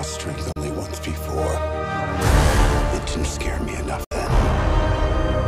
strength only once before. It didn't scare me enough then.